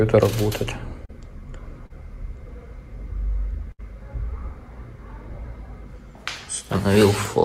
это работать. Установил